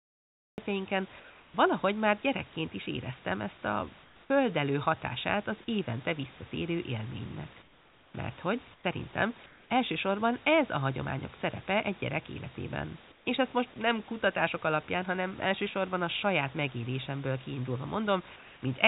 iskolás koncertjeinken, valahogy már gyerekként is éreztem ezt a földelő hatását az évente visszatérő élménynek. Mert hogy, szerintem, Elsősorban ez a hagyományok szerepe egy gyerek életében. És ezt most nem kutatások alapján, hanem elsősorban a saját megélésemből kiindulva mondom, mint